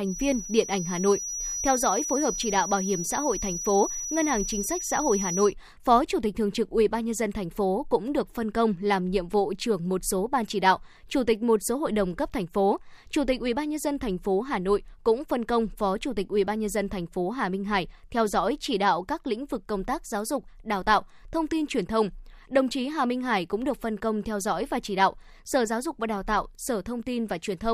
thành viên Điện ảnh Hà Nội theo dõi phối hợp chỉ đạo Bảo hiểm xã hội thành phố, Ngân hàng chính sách xã hội Hà Nội, Phó Chủ tịch thường trực Ủy e ban nhân dân thành phố cũng được phân công làm nhiệm vụ trưởng một số ban chỉ đạo, chủ tịch một số hội đồng cấp thành phố. Chủ tịch Ủy e ban nhân dân thành phố Hà Nội cũng phân công Phó Chủ tịch Ủy e ban nhân dân thành phố Hà Minh Hải theo dõi chỉ đạo các lĩnh vực công tác giáo dục, đào tạo, thông tin truyền thông, Đồng chí Hà Minh Hải cũng được phân công theo dõi và chỉ đạo Sở Giáo dục và Đào tạo, Sở Thông tin và Truyền thông,